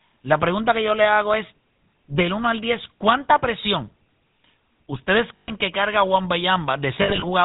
La pregunta que yo le hago es, del 1 al 10, ¿cuánta presión ustedes creen que carga Juan Bayamba de ser el